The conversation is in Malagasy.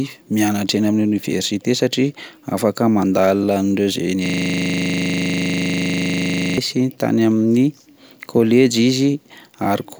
mianatra eny amin'ny oniversite satria afaka mandalina an'indreo zay sy tany amin'ny kolejy izy ary